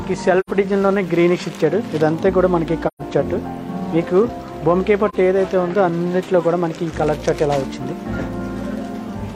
మనకి self డిజైన్లోనే greenish ఇచ్చాడు ఇదంతా కూడా మనకి కలర్ చార్ట్ మీకు బొమ్మకే పట్టు ఏదైతే ఉందో అన్నిట్లో కూడా మనకి ఈ కలర్ చట్ ఎలా వచ్చింది